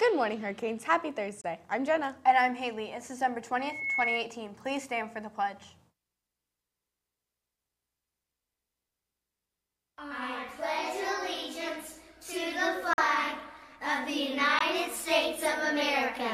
Good morning, Hurricanes. Happy Thursday. I'm Jenna. And I'm Haley. It's December 20th, 2018. Please stand for the pledge. I pledge allegiance to the flag of the United States of America